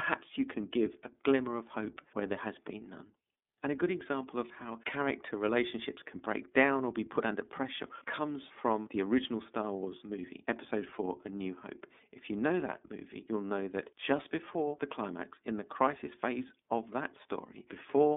perhaps you can give a glimmer of hope where there has been none. And a good example of how character relationships can break down or be put under pressure comes from the original Star Wars movie, Episode 4 A New Hope. If you know that movie, you'll know that just before the climax, in the crisis phase of that story, before